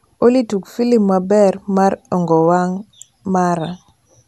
olly tug filim maber mara e ongong wang mara